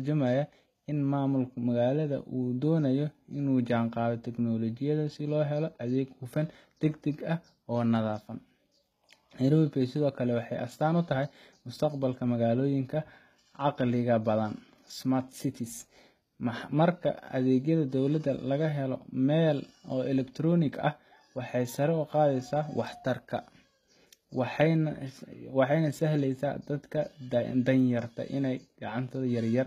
tarjumayaa in maamulka magaalada uu doonayo in uu la jaanqaado teknoolojiyadda si loo helo adeeg hufan, degdeg ah, oo daahfuran. Nairobi Pay sidoo kale waxay astaan u tahay mustaqbalka magaalooyinka caqliga badan smart cities. Marka adeegyada dowladda laga helo hal meel oo elektaroonik ah, waxay sare u qaadaysaa waxtarka, waxayna u sahlaysaa dadka danyarta ah iyo ganacsatada yaryar.